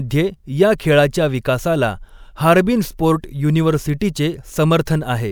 या खेळाच्या विकासाला हार्बिन स्पोर्ट युनिव्हर्सिटीचे समर्थन आहे.